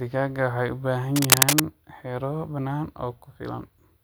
Digaaga waxay u baahan yihiin xiroo bannaan oo ku filan.